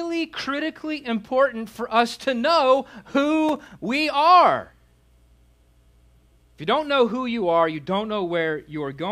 critically important for us to know who we are. If you don't know who you are, you don't know where you are